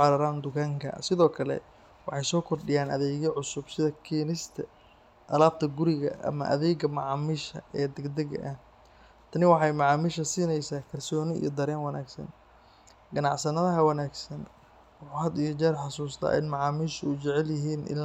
cararaan dukaanka. Sidoo kale, waxay soo kordhiyaan adeegyo cusub sida keenista alaabta guriga ama adeegga macaamiisha ee degdegga ah. Tani waxay macaamiisha siinaysaa kalsooni iyo dareen wanaagsan. Ganacsadaha wanaagsan wuxuu had iyo jeer xasuustaa in macaamiishu jecel yihiin in